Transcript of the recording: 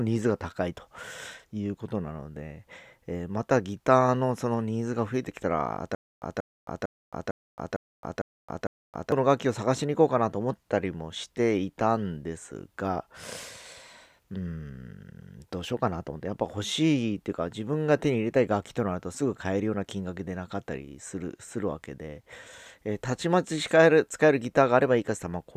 ニーズが高いということなので、えー、またギターのそのニーズが増えてきたら、新の楽器を探しに行こうかなと思ったりもしていたんですが、うーん、どうしようかなと思って、やっぱ欲しいっていうか、自分が手に入れたい楽器となるとすぐ買えるような金額でなかったりする、するわけで、えー、たちまち使える、使えるギターがあればいいかさ、まあ、こ